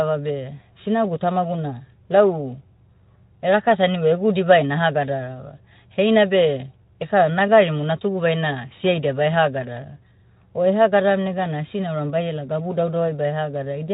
beh, sinagu tamagu na, lau, erakataniguva egu dibai naha gadarava. Heina beh, ekara nagarimu natugu baina siaidia baeha gadara. O eha gadaram neganai asi nauram baiela gabu daudauai baeha gadara idia